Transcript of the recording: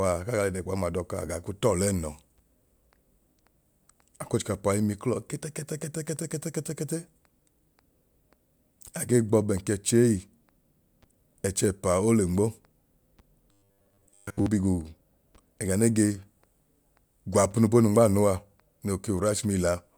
akaaga lẹdẹkpa ọma dọka agaa ku t'ọlẹẹnọ akw'ochikapa imiklọọ kẹtẹ kẹtẹ kẹtẹ kẹtẹ kẹtẹ kẹtẹ kẹtẹ kẹtẹ agee gbọọ bẹn k'ẹchei ẹchẹpaa ole nmo aku bi gu ẹgẹ nege gwaapunu bonu nmaanu aa noo ke u rice mill a